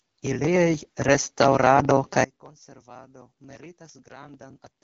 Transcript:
Iliaj restaŭrado kaj konservado meritas grandan